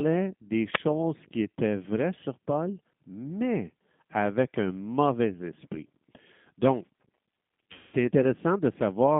des choses qui étaient vraies sur Paul, mais avec un mauvais esprit. Donc, c'est intéressant de savoir